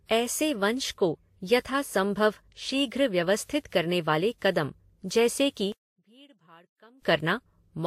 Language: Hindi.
ऐसे वंश को यथासम्भव शीघ्र व्यवस्थित करने वाले कदम, जैसे कि भीड़भाड़ कम करना,